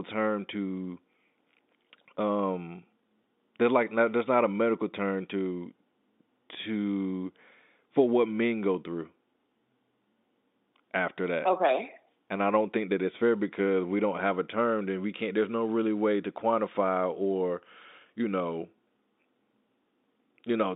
term to um there's like not, there's not a medical term to to for what men go through after that. Okay. And I don't think that it's fair because we don't have a term and we can't there's no really way to quantify or, you know, you know,